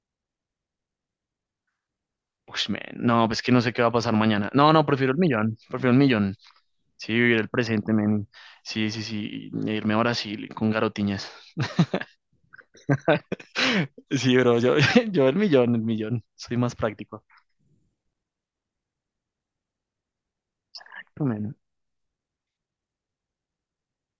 Ush, man, no, pues que no sé qué va a pasar mañana. No, no, prefiero el millón, prefiero el millón. Sí, vivir el presente, man. Sí, sí, sí, y irme a Brasil con garotiñas. Sí, bro, yo, yo el millón, el millón. Soy más práctico. Tú, man.